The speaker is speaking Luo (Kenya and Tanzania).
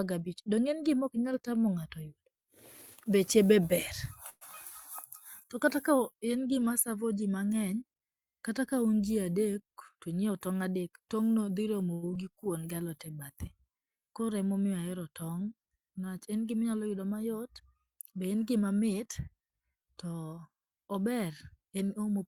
gi abich donge inge nigima ok tamo ng'ato yudo to beche be ber. To kata ka en gima savoji mang'eny, kata kaun ji adek to inyiewo tong' adek, tong' no dhi romou gi kuon kod alot e bathe. Koro ema omiyo ahero tong' niwach en gima inyalo yudo mayot, ober oomo